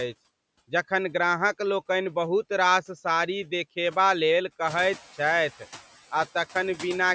अछि जखन ग्राहक लोकनि बहुत रास साड़ी देखेबा लेल कहैत छथि आ तखन बिना